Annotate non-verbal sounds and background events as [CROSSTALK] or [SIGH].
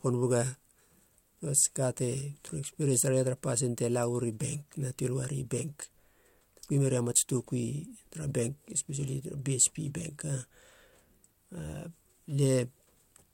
pon buga töa tsika te ekspiriens tar tara pasin te lauir i bank tena tuol uari bank te kui meria mats toukui tara bank espesili tara bsp bank. [HESITATION] a lie